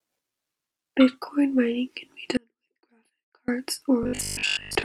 Bitcoin mining can be cards or with specialized